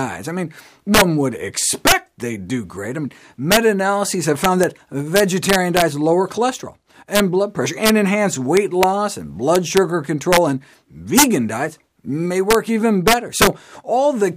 diets. I mean, one would expect they'd do great. I mean, meta-analyses have found that vegetarian diets lower cholesterol and blood pressure and enhance weight loss and blood sugar control, and vegan diets may work even better. So all the